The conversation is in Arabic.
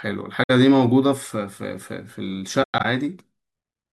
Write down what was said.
حلو الحاجة دي موجودة في في في, في الشقة عادي